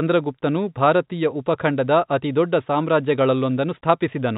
ಚಂದ್ರಗುಪ್ತನು ಭಾರತೀಯ ಉಪಖಂಡದ ಅತಿದೊಡ್ಡ ಸಾಮ್ರಾಜ್ಯಗಳಲ್ಲೊಂದನ್ನು ಸ್ಥಾಪಿಸಿದನು.